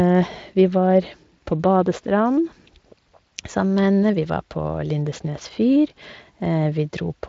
Vi var på badestrand sammen med henne, vi var på Lindesnes fyr, vi dro